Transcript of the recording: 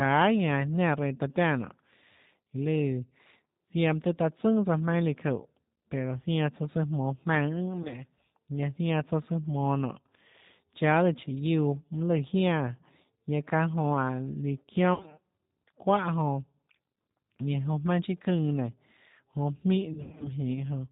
çahà ñanã jiáã reã taã tiánã nonê lùã ziaã mønâ tøhê taã tsønà tsouã jmaønâ líã çúhå pero zianã tsouã søã jmonå jmaønã ùnhå ménå ñanã zainã tsouã søã jmonå nonê cháâ tsøã chíhå guiuã mønâ lùã iánã guiaâ çánhã jonã anå líã çiónhã çuáhà jonã ñanã jonã jmaønâ chiâ çaønã nénå jonã mínhã tsøã maùnã mønã jinhå jonã